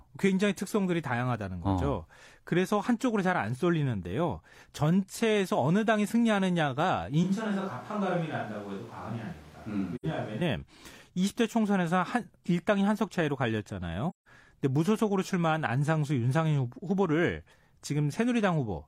굉장히 특성들이 다양하다는 어. 거죠. 어. 그래서 한쪽으로 잘 안 쏠리는데요. 전체에서 어느 당이 승리하느냐가 인천에서 간 판가름이 난다고 해도 과언이 아닙니다. 음. 왜냐하면은 20대 총선에서 한, 일당이 한석 차이로 갈렸잖아요. 근데 무소속으로 출마한 안상수, 윤상현 후보를 지금 새누리당 후보,